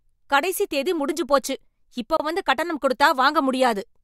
கடைசித் தேதி முடிஞ்சு போச்சு, இப்ப வந்து கட்டணம் கொடுத்தா வாங்க முடியாது.